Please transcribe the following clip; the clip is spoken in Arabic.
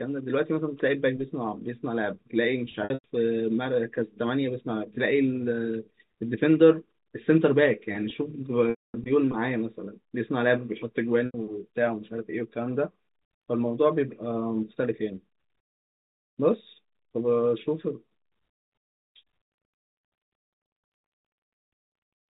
ده دلوقتي مثلا تلاقي الباك بيصنع بيصنع لعب تلاقي مش عارف آه، مركز 8 بيصنع لعب تلاقي ال- الديفندر السنتر باك يعني شوف جف- جفارديول معايا مثلا بيصنع لعب بيحط جوان وبتاع ومش عارف ايه والكلام ده فالموضوع بيبقى مختلف يعني بس طب شوف